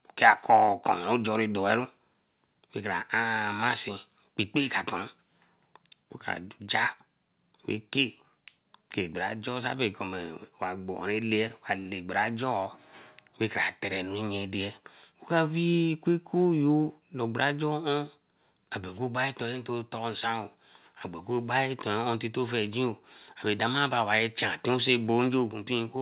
kei okun, kei akan okun weeh bara ahn masan, kpikpi ka toan. okaja okei kra joor wabe wa gbo un eleye ba le bara joor ra kra tere enu nye deri weeh ekoh yo a bera toin nsan oo, obe be oku bae ton ntito fiegin oo dama bi ba bere chan pie ko